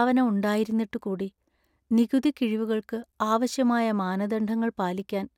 ഉണ്ടായിരുന്നിട്ടു കൂടി , നികുതി കിഴിവുകൾക്ക് ആവശ്യമായ മാനദണ്ഡങ്ങൾ പാലിക്കാൻ